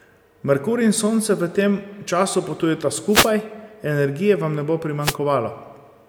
Merkur in Sonce v tem času potujeta skupaj, energije vam ne bo primanjkovalo.